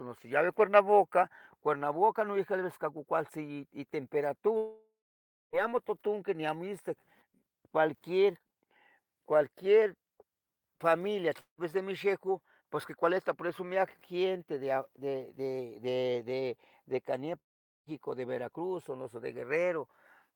noso yaueh Cuernovaca, Cuernovaca noyiuqui cuacualtzin itemperatura, amo totunqui dion ni amo itztic, cualquier familia de mixehco pus quicualita, por eso miyac giente de can nepa México, de Veracruz noso de Guerrero